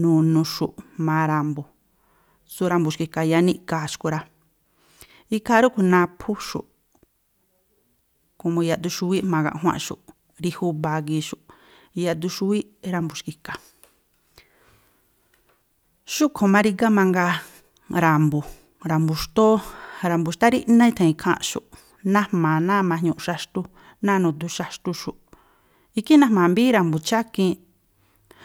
Nu̱nu̱xu̱ꞌ jma̱a ra̱mbu̱, tsú ra̱mbu̱ xki̱ka̱ yáá niꞌga̱a̱ xkui̱ rá. Ikhaa rúꞌkhui̱ naphú xu̱ꞌ komo yaꞌduxúwíꞌ jma̱a gaꞌjuanꞌxu̱ rí júba̱a gii̱ xúꞌ, yaꞌdu xúwíꞌ ra̱mbu̱ xki̱ka̱. Xúꞌkhui̱ má rígá mangaa ra̱mbu̱, ra̱mbu̱ xtóó, ra̱mbu̱ xtá ríꞌná i̱tha̱an ikháa̱nꞌxu̱ꞌ, najma̱a̱ náa̱ majñu̱u̱ꞌ xaxtu, náa̱ nu̱dú xaxtuxu̱ꞌ. Ikhí najma̱a̱ mbíín ra̱mbu̱ chákiinꞌ,